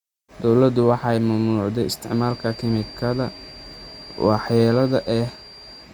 Dawladdu waxay mamnuucday isticmaalka kiimikada waxyeelada